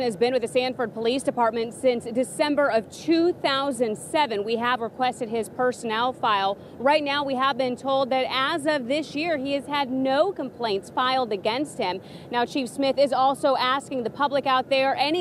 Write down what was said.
has been with the Sanford Police Department since December of 2007. We have requested his personnel file. Right now, we have been told that as of this year, he has had no complaints filed against him. Now, Chief Smith is also asking the public out there,